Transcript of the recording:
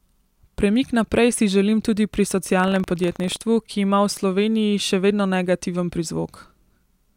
Premik naprej si želim tudi pri socialnem podjetništvu, ki ima v Sloveniji še vedno negativen prizvok.